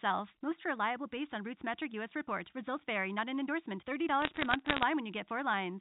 itself. Most reliable based on RootMetrics US report. Results vary, not an endorsement. $30 per month per line when you get four lines.